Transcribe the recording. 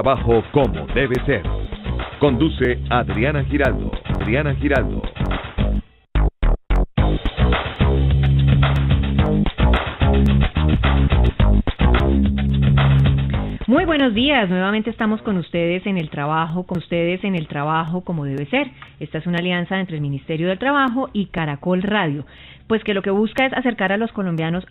trabajo como debe ser. Conduce Adriana Giraldo. buenos días. Nuevamente estamos con ustedes en el trabajo como debe ser. Esta es una alianza entre el Ministerio del Trabajo y Caracol Radio, pues que lo que busca es acercar a los colombianos